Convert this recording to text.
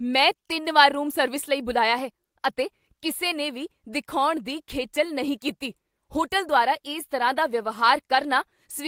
ਮੈਂ ਤਿੰਨ ਵਾਰ ਰੂਮ ਸਰਵਿਸ ਲਈ ਬੁਲਾਇਆ ਹੈ, ਅਤੇ ਕਿਸੇ ਨੇ ਵੀ ਦਿਖਾਉਣ ਦੀ ਖੇਚੱਲ ਨਹੀਂ ਕੀਤੀ! ਹੋਟਲ ਦੁਆਰਾ ਇਸ ਤਰ੍ਹਾਂ ਦਾ ਵਿਵਹਾਰ ਕਰਨਾ